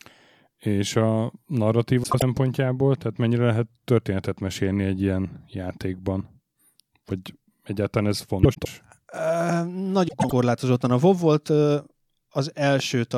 És a narratíva szempontjából, tehát mennyire lehet történetet mesélni egy ilyen játékban? Vagy egyáltalán ez fontos? Nagyon korlátozottan. A WoW volt az első